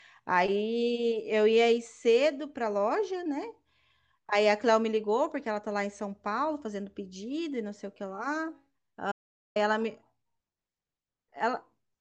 Aí eu ia ir cedo pra loja, né? Aí a Cléo me ligou, porque ela tá lá em São Paulo fazendo pedido e não sei o que lá. Aham, ela me. Ela,